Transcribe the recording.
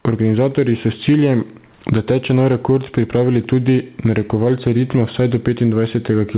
Organizatorji so s ciljem, da teče nov rekord, pripravili tudi narekovalce ritma vsaj do petindvajsetega